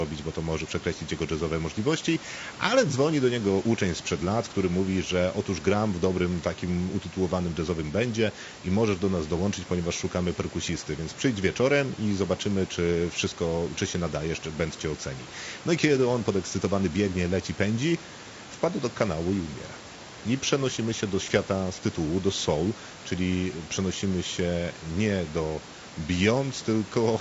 robić, bo to może przekreślić jego jazzowe możliwości. Ale dzwoni do niego uczeń sprzed lat, który mówi, że otóż gram w dobrym takim utytułowanym jazzowym będzie i możesz do nas dołączyć, ponieważ szukamy perkusisty. Więc przyjdź wieczorem i zobaczymy, czy wszystko, czy się nadaje, jeszcze band cię oceni. No i kiedy on podekscytowany biegnie, leci, pędzi, wpada do kanału i umiera. I przenosimy się do świata z tytułu, do Soul, czyli przenosimy się nie do Beyond, tylko.